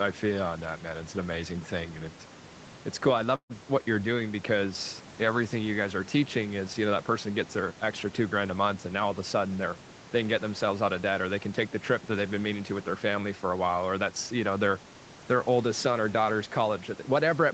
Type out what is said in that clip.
I feel on that, man. It's an amazing thing. And it, it's cool. I love what you're doing because everything you guys are teaching is, you know, that person gets their extra two grand a month and now all of a sudden they're, they can get themselves out of debt or they can take the trip that they've been meaning to with their family for a while, or that's, you know, their, their oldest son or daughter's college, whatever it